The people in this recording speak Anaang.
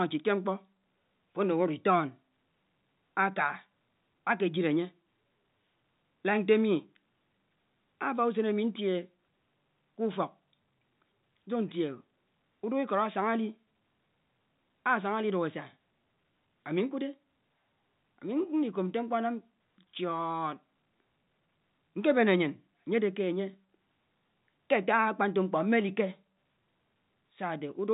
echid ke ñkpo afọ anúng atime aka ake jile anye nte ami aba usén ami ñtiehe ku ufọk ñsuk ñtie uduk ikọd asáñga-ali, asañga-alidúk esa ami ñkude ami ñlikóp ñte ñkpo anam chiọọọd ñke bene ańyen anyede ké, ke ata akpa ñto ñkpo mme like sa-ade uduk